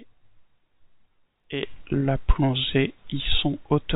et la plongée y sont